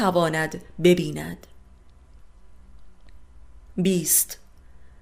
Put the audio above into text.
بتواند ببیند 20